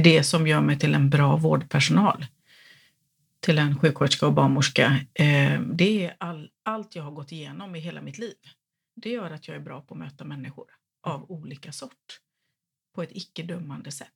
det som gör mig till en bra vårdpersonal till en sjuksköterska och barnmorska. Eh, det är all, allt jag har gått igenom i hela mitt liv. Det gör att jag är bra på att möta människor av olika sort på ett icke-dömande sätt.